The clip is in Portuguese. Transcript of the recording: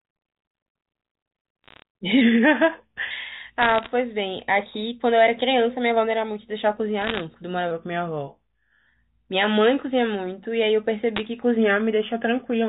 Ah, pois bem, aqui quando eu era criança, minha avó não era muito de deixar eu cozinhar, não, quando eu morava com minha avó. Minha mãe cozinha muito, e aí eu percebi que cozinhar me deixa tranquila,